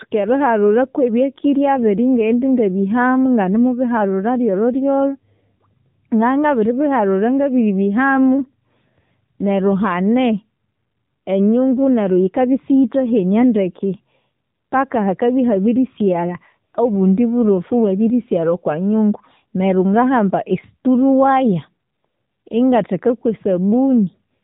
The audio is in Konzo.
erihalhulha kwebyakirya birya, ingaghenda ingabihamu inganimuhalhulha lyolholyolho. Ngabya ngabiribihalhulha ngebiribihamu, neryo hane enyungu neryo yikabya isiyithahenia ndeke, paka hakabya ihabirisighalha obundi bulofu, ibwabirisighlha okwanyungu. Neryo ngahamba esteel wire ingatheka kwesabuni,